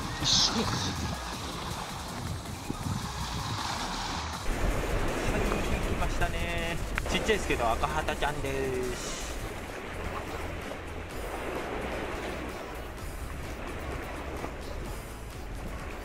来ましたねちっちゃいですけど赤旗ちゃんです